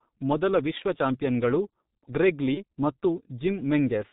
ಮೊದಲ "ವಿಶ್ವ ಚಾಂಪಿಯನ್ಗಳು", ಗ್ರೆಗ್ ಲೀ ಮತ್ತು ಜಿಮ್ ಮೆಂಗೆಸ್.